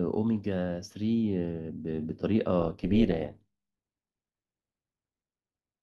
اوميجا 3 آه، ب- بطريقة كبيرة يعني